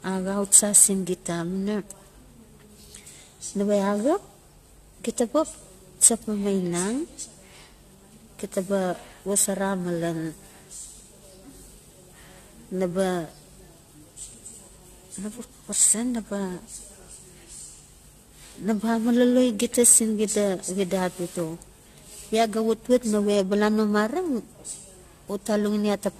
axau che sin gita amuina nawe axap gita ba xap chap mamainang, gita ba xosora malan naba parase naba naba amololoi gita sin xida xida adodo bia ya ga watwat nawe bala no mareng uta atoxen ya ta